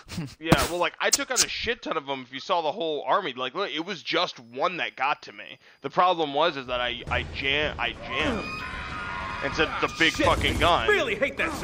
yeah, well, like I took out a shit ton of them. If you saw the whole army, like look, it was just one that got to me. The problem was is that I I jam I jammed. It's a, the big Shit, fucking gun. Really hate that